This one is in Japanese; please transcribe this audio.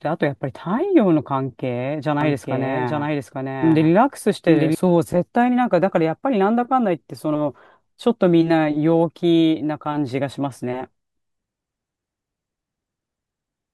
て、あとやっぱり太陽の関係じゃないですかね。で、リラックスして、そう、絶対になんか、だからやっぱりなんだかんだ言って、その、ちょっとみんな陽気な感じがしますね。